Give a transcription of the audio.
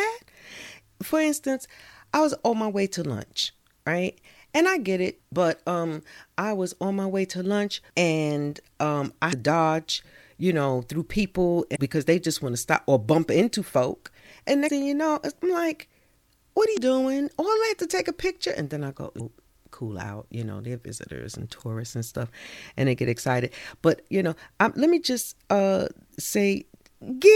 that. For instance, I was on my way to lunch, right? And I get it, but um I was on my way to lunch and um I to dodge, you know, through people because they just want to stop or bump into folk. And thing you know, I'm like, what are doing? Or oh, I had to take a picture. And then I go, cool out. You know, they're visitors and tourists and stuff, and they get excited. But, you know, i let me just uh, say, get